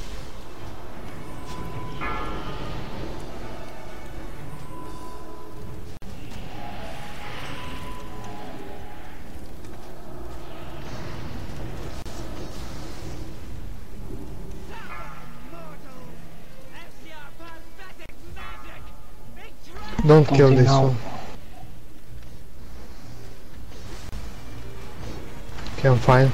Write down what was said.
Don't kill this one. Okay, I'm fine.